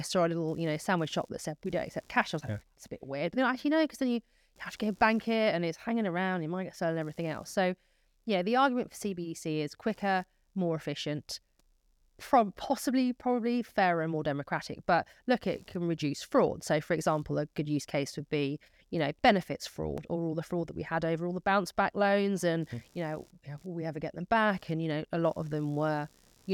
saw a little, you know, sandwich shop that said we don't accept cash, I was like, it's a bit weird. But then actually no, because then you, you have to go bank it, and it's hanging around. You might get sold and everything else. So yeah, the argument for CBDC is quicker, more efficient from possibly probably fairer and more democratic but look it can reduce fraud so for example a good use case would be you know benefits fraud or all the fraud that we had over all the bounce back loans and hmm. you know will we ever get them back and you know a lot of them were you